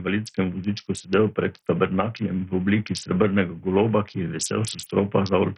invalidskem vozičku sedel pred tabernakljem v obliki srebrnega goloba, ki je visel s stropa za